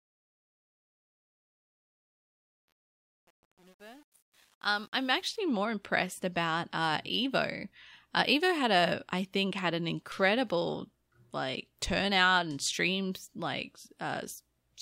like only dabbled and knows only so much in regards to the Tekken universe. Um, I'm actually more impressed about uh, Evo. Uh, Evo had a, I think, had an incredible like turnout and streams like uh,